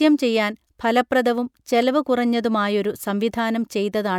ചെയ്യാൻ ഫലപ്രദവും ചെലവ് കുറഞ്ഞതുമായൊരു സംവിധാനം ചെയ്തതാണവർ